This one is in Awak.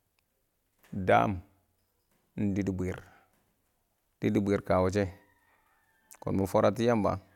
daam dɪdʊbwɪr, dɪdʊbwɪr ɪng ka wʊshɛ, kɔn mɪ fwaratʊ Yamba